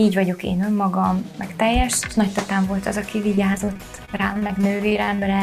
így vagyok én önmagam, meg teljes. Nagy tatám volt az, aki vigyázott rám, meg nővéremre,